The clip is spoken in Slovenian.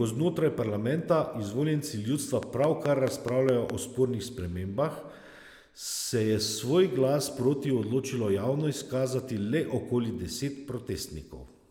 ko znotraj parlamenta izvoljenci ljudstva pravkar razpravljajo o spornih spremembah, se je svoj glas proti odločilo javno izkazati le okoli deset protestnikov.